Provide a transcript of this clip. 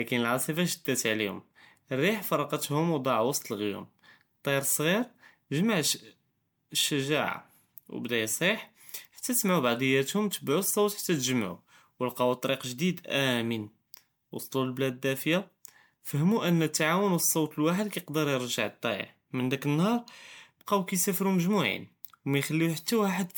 ספינה מא מערפאש ללשט, אלנאס תאג'מעו יושופו, לקין מא קאן חתא ואחד פיהא ג'יר צונדוק כביר מסתור, פאש פהלו לקטו רסאיל מן בהארה ד'איעין כתתלב אלמוסאעה, שבאב אלקאריה קרו ירכבו אלספינה ואלבהר באש ילקאוו אלבהארה, קנת ריחלה מלאנה מג'אמראת, לקין ווסלו עטקוהם, אלספינה ריג'עת רמז לשג'עה ו